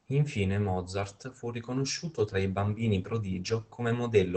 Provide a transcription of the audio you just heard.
Infine Mozart fu riconosciuto tra i bambini prodigio come modello